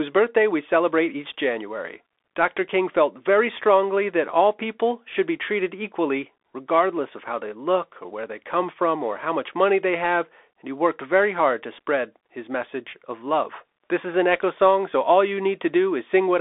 birthday we celebrate each January. Dr. King felt very strongly that all people should be treated equally, regardless of how they look or where they come from or how much money they have, and he worked very hard to spread his message of love. This is an echo song, so all you need to do is sing what